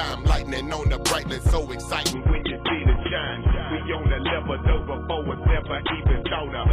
time. Lightning on the brightness, so exciting when you see the shine. We on the level, those before us never even I